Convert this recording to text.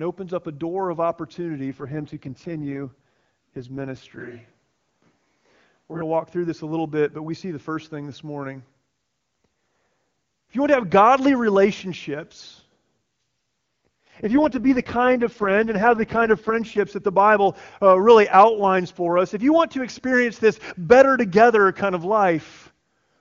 opens up a door of opportunity for him to continue his ministry. We're going to walk through this a little bit, but we see the first thing this morning. If you want to have godly relationships, if you want to be the kind of friend and have the kind of friendships that the Bible uh, really outlines for us, if you want to experience this better together kind of life,